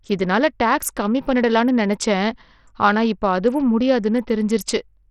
இதனால டேக்ஸ் கம்மி பண்ணிடலாம்னு நெனச்சேன், ஆனா இப்ப அதுவும் முடியாதுன்னு தெரிஞ்சுருச்சு.